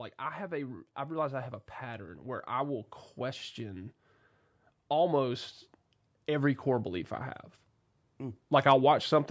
Like I have a, I realize I have a pattern where I will question almost every core belief I have. Mm. Like I'll watch something,